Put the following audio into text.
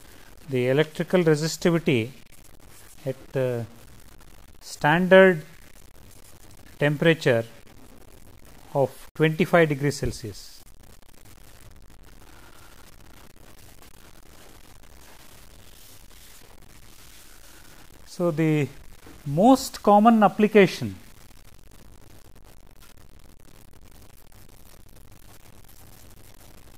the electrical resistivity at uh, standard temperature of 25 degree Celsius. So, the most common application